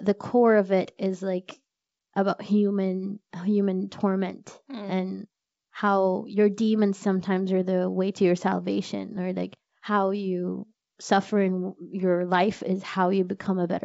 the core of it is like about human human torment mm. and how your demons sometimes are the way to your salvation or like how you suffer in your life is how you become a better